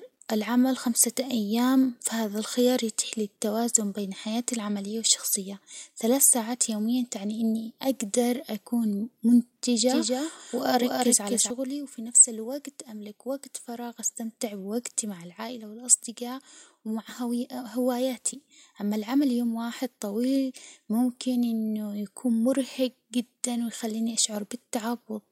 العمل خمسة أيام، فهذا الخيار يتيح لي التوازن بين حياتي العملية والشخصية، ثلاث ساعات يوميًا تعني إني أجدر أكون منتجة وأركز على شغلي، وفي نفس الوجت أملك وجت فراغ، أستمتع بوجتي مع العائلة و الأصدجاء ومع هواياتي، أما العمل يوم واحد طويل ممكن إنه يكون مرهج جدًا، ويخليني أشعر بالتعب